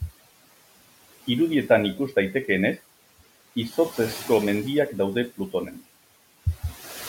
Irudietan ikus daitekeenez, izotzezko mendiak daude Plutonen.